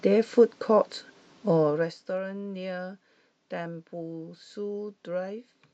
there food courts or restaurants near Tembusu Drive